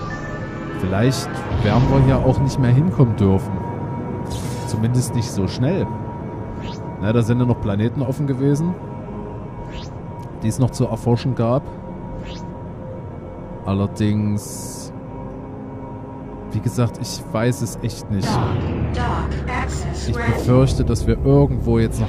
Vielleicht werden wir hier auch nicht mehr hinkommen dürfen. Zumindest nicht so schnell. Na, da sind ja noch Planeten offen gewesen, die es noch zu erforschen gab. Allerdings, wie gesagt, ich weiß es echt nicht. Ich befürchte, dass wir irgendwo jetzt noch